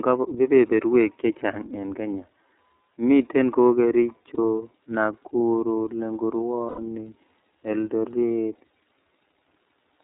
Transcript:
keberberwek cheng miten ko kericho ,nakuru ,lengurwoni eldoret